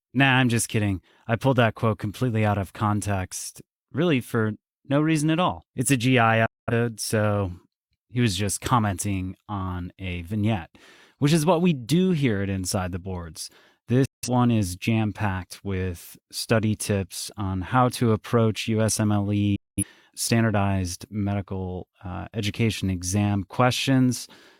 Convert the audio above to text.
Nah, I'm just kidding. I pulled that quote completely out of context, really for no reason at all. It's a GI episode, so he was just commenting on a vignette, which is what we do here at Inside the Boards. This one is jam packed with study tips on how to approach USMLE standardized medical uh, education exam questions.